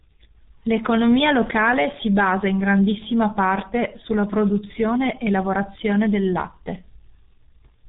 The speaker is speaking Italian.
L'economia locale si basa in grandissima parte sulla produzione e lavorazione del latte.